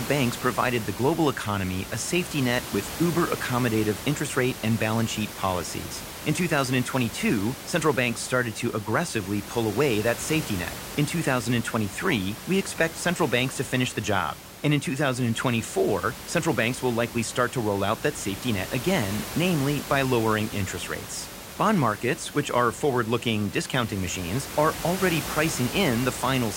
banks provided the global economy a safety net with uber accommodative interest rate and balance sheet policies. In 2022, central banks started to aggressively pull away that safety net. In 2023, we expect central banks to finish the job. And in 2024, central banks will likely start to roll out that safety net again, namely by lowering interest rates. Bond markets, which are forward looking discounting machines, are already pricing in the final